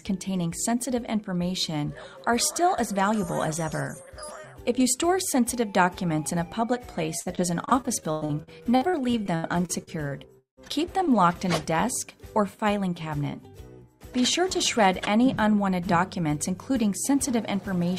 containing sensitive information are still as valuable as ever. If you store sensitive documents in a public place such as an office building, never leave them unsecured. Keep them locked in a desk or filing cabinet. Be sure to shred any unwanted documents, including sensitive information